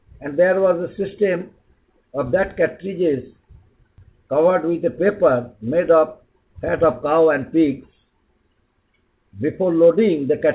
And there was a system of that cartridges covered with a paper made of fat of cow and pigs. Before loading the